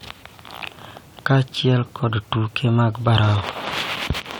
Kaachiel kod tuke mag baraf,